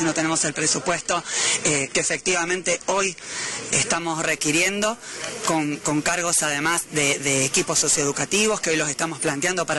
no tenemos el presupuesto eh, que efectivamente hoy estamos requiriendo, con, cargos además de, equipos socioeducativos que hoy los estamos planteando para